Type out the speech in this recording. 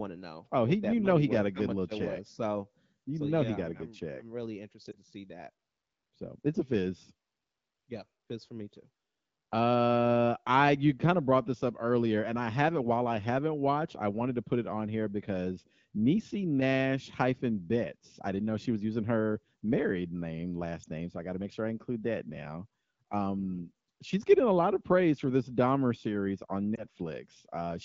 want to know. Oh, he, you know, he got a good little check. Was. So you so, know, yeah, he got a good I'm, check. I'm really interested to see that. So it's a fizz. Yeah, fizz for me too. Uh, I you kind of brought this up earlier, and I haven't. While I haven't watched, I wanted to put it on here because Niecy Nash hyphen Betts. I didn't know she was using her married name, last name, so I got to make sure I include that now. Um, she's getting a lot of praise for this Dahmer series on Netflix. Uh,